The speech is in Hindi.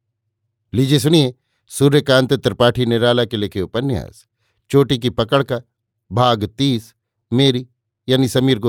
लीजिए सुनिए सूर्यकांत त्रिपाठी निराला के लिखे उपन्यास चोटी की पकड़ का भाग तीस मेरी यानी समीर